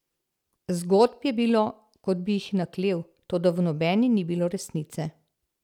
Zgodb je bilo, kot bi jih naklel, toda v nobeni ni bilo resnice.